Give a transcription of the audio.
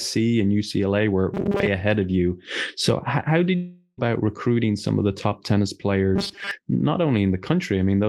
USC and UCLA were way ahead of you. So h- how did about recruiting some of the top tennis players, not only in the country? I mean,